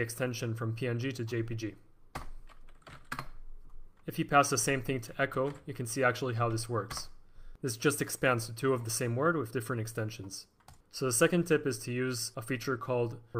extension from PNG to JPG. If you pass the same thing to echo, you can see actually how this works. This just expands to two of the same word with different extensions. So the second tip is to use a feature called